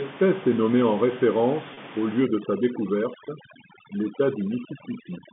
espèce est nommée en référence au lieu de sa découverte, l'État du Mississippi.